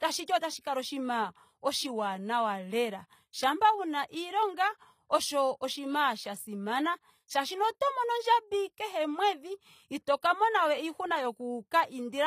tashiti otashi kala oshinima oshaanawa lela. Shampa una iilonga osho oshinima sha simana molwaashoka oto mono ondjambi kehe omwedhi. ito ka mona weiihuna yoku ka indila